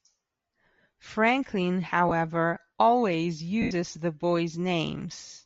Franklin, however, always uses the boys' names.